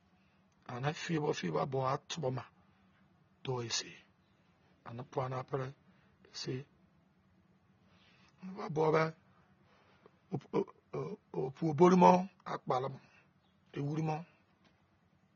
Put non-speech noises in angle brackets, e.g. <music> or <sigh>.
ane fe bo am fe a bowa tobo ma dou ese ane pai na pre ise a ba bo be <hesitation> opu obori mo akpalemo ewiri mo